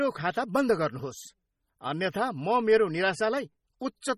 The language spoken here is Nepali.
खाता बन्द गर्नुहोस्, अन्यथा म मेरो निराशालाई उच्चतम